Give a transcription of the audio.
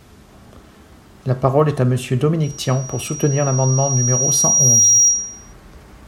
La parole est à Monsieur Dominique Tian, pour soutenir l’amendement numéro cent onze.